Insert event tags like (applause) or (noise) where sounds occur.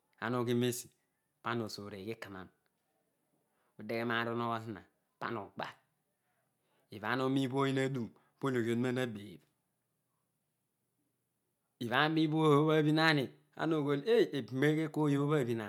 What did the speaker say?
Anu ughi nesi. po aasore mikanaah udeghe naar ur oghozina (unintelligible) ibho ana uni ony olo naun pologhi onuna nabebh ibho ooy obhni ani pana oyhol eeh ebu neghe kooy obhooh abhni